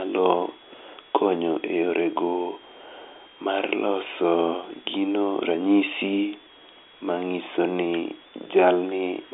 nyalo konyo e yorego mar loso gino ranyisi manyiso ni jalni